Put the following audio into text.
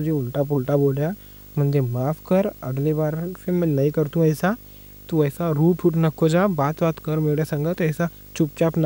تجھے الٹا پلٹا بول رہا، مان جا، معاف کر۔ اگلے بار میں نئیں کرتا ہوں ایسا؛ تو ایسا رو پھٹ نکو جا، بات بات کر میرے سنگھا؛ تو ایسا چپ چاپ